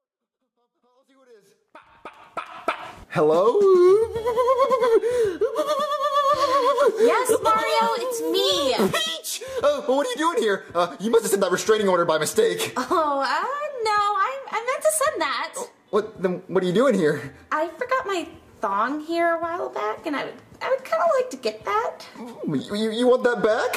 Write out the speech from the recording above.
Uh, uh, I'll see who it is. Hello? yes, Mario, it's me. Peach! Uh, what are you doing here? Uh, you must have sent that restraining order by mistake. Oh, uh, no, I, I meant to send that. Oh, what, then what are you doing here? I forgot my thong here a while back, and I would I would kind of like to get that. You, you, you want that back?